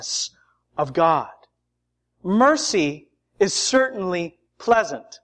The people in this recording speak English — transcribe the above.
of God. Mercy is certainly pleasant.